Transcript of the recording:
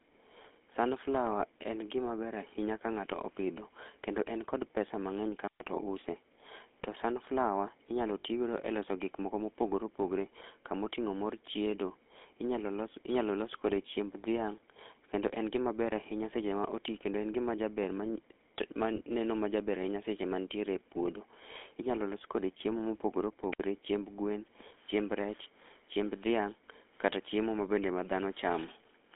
sunflower en gima ber ahinya ka ng'ato opidho, kendo en kod pesa mang'eny ka ng'ato use. To sunflower, inyalo ti godo e loso gik moko mopogore opogore. Kamoting'o mor chiedo, inyalo los inyalo los kode chiemb dhiang', kendo en gima ber ahinya seche ma oti kendo en gima jaber ma maneno ma jaber ahinya seche ma ntiere a puodho. Inyalo los kode chiemo mopogre opogore, chiemb gwen, chiemb rech, chiemb dhiang', kata chiemo ma bende ma dhano chamo